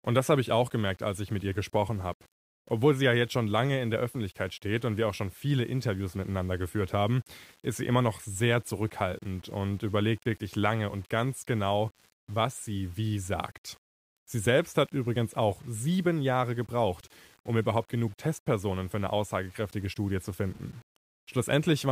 Und das habe ich auch gemerkt, als ich mit ihr gesprochen habe. Obwohl sie ja jetzt schon lange in der Öffentlichkeit steht und wir auch schon viele Interviews miteinander geführt haben, ist sie immer noch sehr zurückhaltend und überlegt wirklich lange und ganz genau, was sie wie sagt. Sie selbst hat übrigens auch sieben Jahre gebraucht, um überhaupt genug Testpersonen für eine aussagekräftige Studie zu finden. Schlussendlich